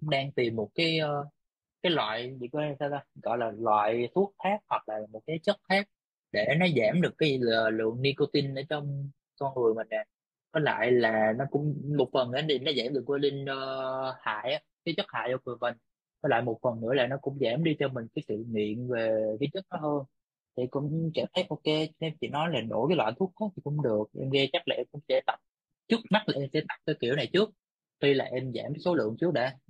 cũng đang tìm một cái ờ, cái loại gì có sao ta gọi là loại thuốc khác hoặc là một cái chất khác để nó giảm được cái lờ- lượng nicotine ở trong con người mình nè với lại là nó cũng một phần nữa thì nó giảm được cái linh ờ, hại á, cái chất hại cho người mình với lại một phần nữa là nó cũng giảm đi cho mình cái sự nghiện về cái chất đó hơn thì cũng cảm thấy ok nên chị nói là đổi cái loại thuốc đó thì cũng được em nghe chắc là em cũng sẽ tập trước mắt là em sẽ tập cái kiểu này trước khi là em giảm số lượng trước đã